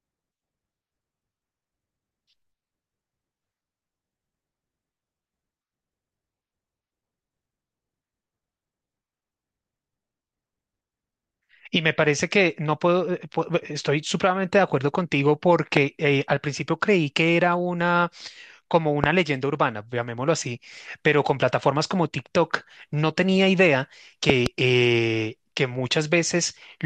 Y me parece que no puedo, eh, pu- estoy supremamente de acuerdo contigo porque eh, al principio creí que era una... como una leyenda urbana, llamémoslo así, pero con plataformas como TikTok no tenía idea que, eh, que muchas veces